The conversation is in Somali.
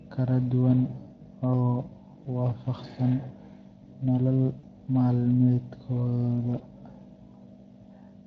kala duwan oo waafaqsan nolol